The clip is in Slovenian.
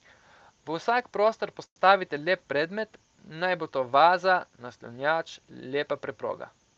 V vsak prostor postavite lep predmet, naj bo to vaza, naslonjač, lepa preproga.